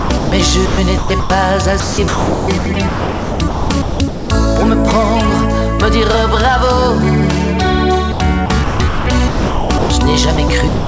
mais je pas assez beau pour me prendre, me dire bravo. Je n'ai jamais cru